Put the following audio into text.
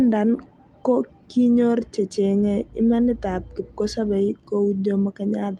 london ko kinyor che chenge imanitab kipkosobei kou Jomo Kenyatta